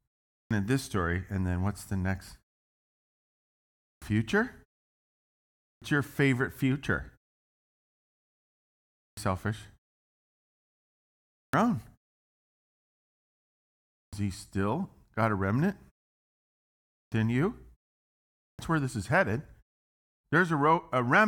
in this story, and then what's the next? future? What's your favorite future? selfish. own. Is he still got a remnant within you? That's where this is headed. There's a, ro- a